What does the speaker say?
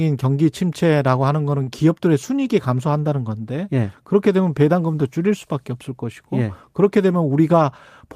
경기 침체라고 하는 거는 기업들의 순익이 감소한다는 건데 예. 그렇게 되면 배당금도 줄일 수밖에 없을 것이고 예. 그렇게 되면 우리가